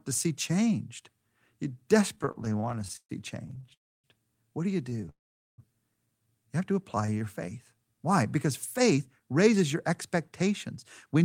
to see changed, you desperately want to see changed, what do you do? You have to apply your faith. Why? Because faith raises your expectations. When